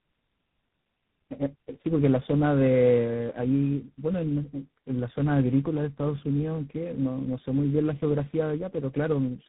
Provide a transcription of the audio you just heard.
Eh, eh, Sí, porque en la zona de ahí, bueno, en, en la zona agrícola de Estados Unidos, que no, no sé muy bien la geografía de allá, pero claro, se